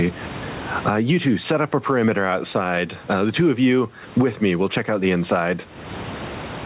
uh, You two, set up a perimeter outside. Uh, the two of you with me. We'll check out the inside.